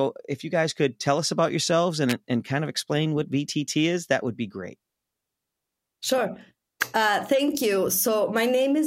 if you guys could tell us about yourselves and, and kind of explain what VTT is, that would be great. Sure. Uh, thank you. So my name is